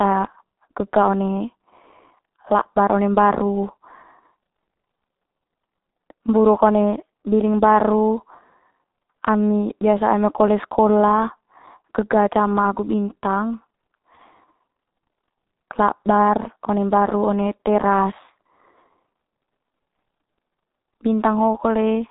keta gega one labar one mbaru, mburuk one biling mbaru. Ami biasa eme kole sekola gega cama agu bintang, labar one mbaru one teras. Bintang ho kole